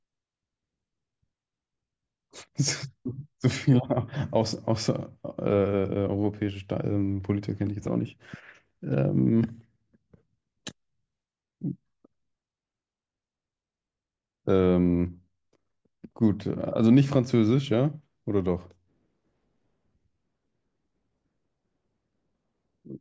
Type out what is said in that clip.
So viele aus, außer, äh, europäische Sta ähm, Politiker kenne ich jetzt auch nicht. Ähm, ähm, gut, also nicht französisch, ja? Oder doch?